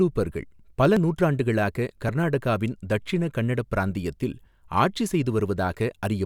ஆலுபர்கள், பல நூற்றாண்டுகளாக கர்நாடகாவின் தட்சிண கன்னட பிராந்தியத்தில் ஆட்சி செய்து வருவதாக